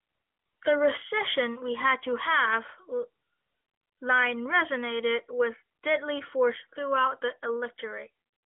"The recession we had to have" line resonated with deadly force throughout the electorate.